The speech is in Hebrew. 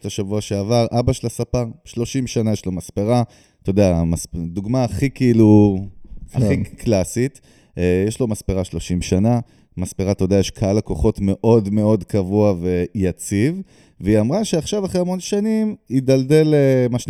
השבוע שעבר, אבא שלה ספר, 30 שנה יש לו מספרה, אתה יודע, דוגמה הכי כאילו, כן. הכי קלאסית, אה, יש לו מספרה 30 שנה, מספרה, אתה יודע, יש קהל לקוחות מאוד מאוד קבוע ויציב, והיא אמרה שעכשיו, אחרי המון שנים, הידלדל אה, מה